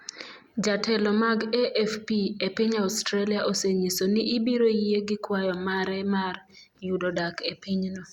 Jotelo mag AFP e piny Australia osenyiso ni ibiro yie gi kwayo mare mar yudo dak e pinyno.